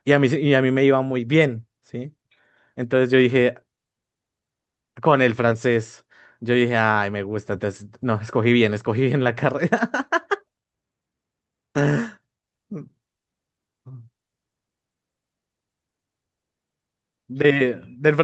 y a mí, se- y a mí me iba muy bien, ¿sí? Entonces yo dije, con el francés, yo dije, ay, me gusta, entonces, no, escogí bien, escogí bien la carrera. De, del,